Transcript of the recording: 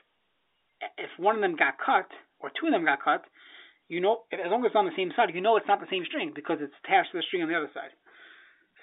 if one of them got cut or two of them got cut, you know as long as it's on the same side, you know it's not the same string because it's attached to the string on the other side.